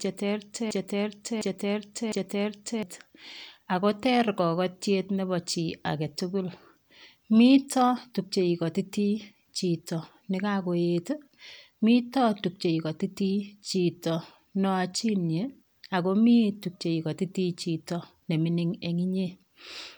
akoter kakotyet nebo chi agetugul mito tukcheikotiti chito nikakoet mito tukche ikotiti chito neochonye akomi tukche ikotiti chito nemining' eng' inye